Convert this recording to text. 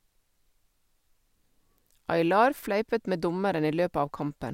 Aylar fleipet med dommeren i løpet av kampen.